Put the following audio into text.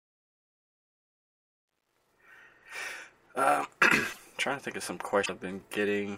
Uh, trying to think of some questions I've been getting